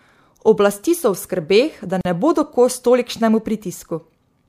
Oblasti so v skrbeh, da ne bodo kos tolikšnemu pritisku.